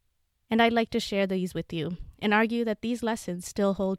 And I'd like to share these with you and argue that these lessons still hold